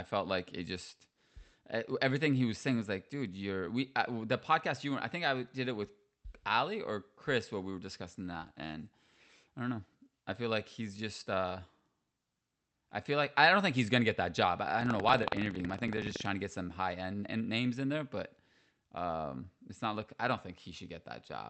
I felt like it just everything he was saying was like, dude, you're we the podcast you were. I think I did it with Ali or Chris where we were discussing that, and I don't know. I feel like he's just. uh I feel like I don't think he's gonna get that job. I, I don't know why they're interviewing him. I think they're just trying to get some high end names in there, but um, it's not look. I don't think he should get that job,